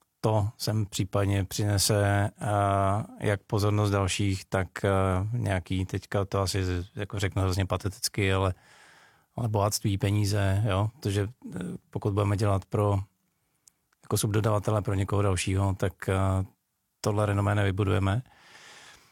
to sem případně přinese jak pozornost dalších, tak nějaký, teďka to asi jako řeknu hrozně pateticky, ale, ale bohatství, peníze, jo, protože e, pokud budeme dělat pro jako subdodavatele pro někoho dalšího, tak tohle renomé nevybudujeme.